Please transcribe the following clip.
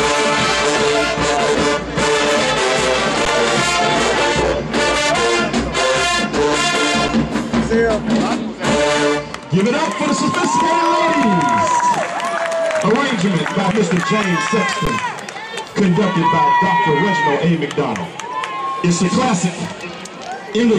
here. Give it up for the sophisticated ladies. Arrangement by Mr. James Sexton, conducted by Dr. Reginald A. McDonald. It's a classic, End of